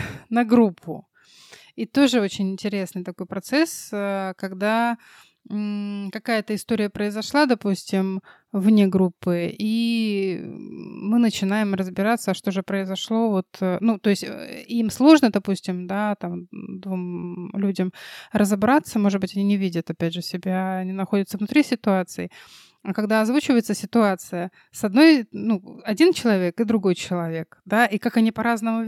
на группу. И тоже очень интересный такой процесс, э, когда какая-то история произошла, допустим, вне группы, и мы начинаем разбираться, что же произошло. Вот, э, ну, то есть э, им сложно, допустим, да, там, двум людям разобраться, может быть, они не видят, опять же, себя, они находятся внутри ситуации. А когда озвучивается ситуация с одной, ну, один человек и другой человек, да, и как они по-разному